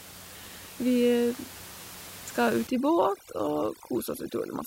Vi dn skal ut i båt og kose oss utrolig masse.